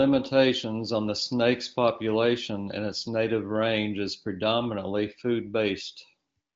limitations on the snake's population in its native range is predominantly food based.